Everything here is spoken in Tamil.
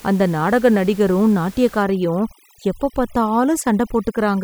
அந்த நாடக நடிகரும், நாட்டியக்காரியும் எப்பப்பாத்தாலும் சண்டை போட்டுக்கறாங்க.